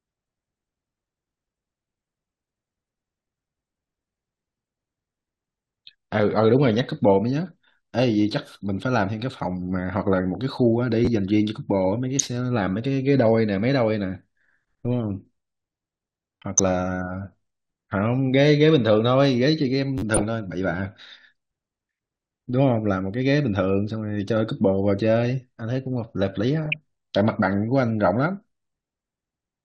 Ờ, ờ đúng rồi, nhắc couple mới nhớ. Ê, vậy chắc mình phải làm thêm cái phòng mà hoặc là một cái khu á để dành riêng cho couple á, mấy cái sẽ làm mấy cái ghế đôi nè, mấy đôi nè, đúng không? Hoặc là không, ghế ghế bình thường thôi, ghế chơi game bình thường thôi, bậy bạ. Đúng không? Làm một cái ghế bình thường xong rồi cho couple vào chơi. Anh thấy cũng hợp hợp lý á. Tại mặt bằng của anh rộng lắm,